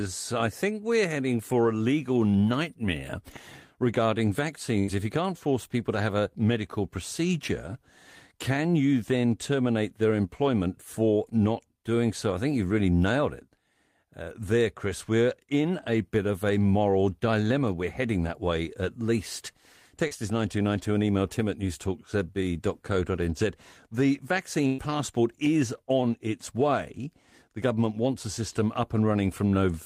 I think we're heading for a legal nightmare regarding vaccines. If you can't force people to have a medical procedure, can you then terminate their employment for not doing so? I think you've really nailed it uh, there, Chris. We're in a bit of a moral dilemma. We're heading that way, at least. Text is 9292 and email tim at newstalkzb.co.nz. The vaccine passport is on its way. The government wants a system up and running from